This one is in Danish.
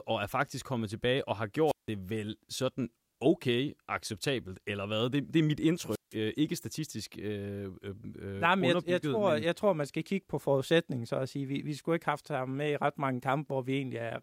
og er faktisk kommet tilbage, og har gjort det vel sådan okay, acceptabelt, eller hvad? Det, det er mit indtryk, øh, ikke statistisk øh, øh, øh Nej, men jeg, jeg, tror, men... jeg tror, man skal kigge på forudsætningen, så at sige, vi, vi skulle ikke haft ham med i ret mange kampe, hvor vi egentlig er,